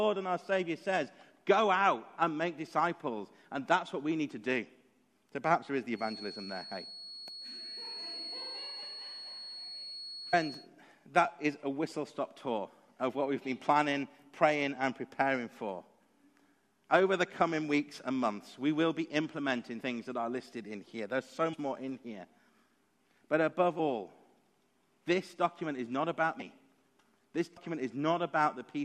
Lord and our Savior, says, go out and make disciples. And that's what we need to do. So perhaps there is the evangelism there, hey? Friends, that is a whistle stop tour of what we've been planning, praying, and preparing for. Over the coming weeks and months, we will be implementing things that are listed in here. There's so much more in here. But above all, this document is not about me. This document is not about the